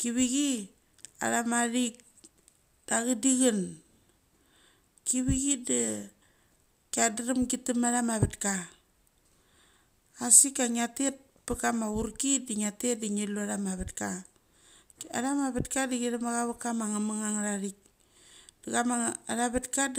chevechi athamathic achadechin. Chevechi de chiaderem chitem ma tha vetka. Asik cha ngia tet pe chama urki de tigia tet de ngi lu athama vetka. Atha ma vetka de chi thumcha vetckama ngemeng anetha thik. Da chama attavetka de